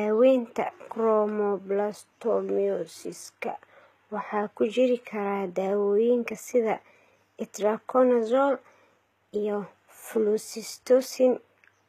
Daaweynta chromoblastomycosiska waxaa ku jiri kara daawooyinka sida itraconazole iyo flucytosine,